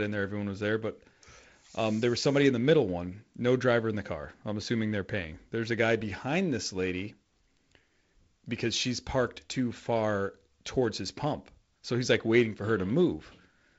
in there, everyone was there, but um, there was somebody in the middle one, no driver in the car. I'm assuming they're paying. There's a guy behind this lady because she's parked too far towards his pump. So he's like waiting for her to move.